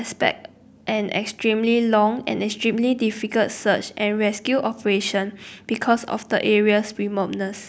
expect an extremely long and extremely difficult search and rescue operation because of the area's remoteness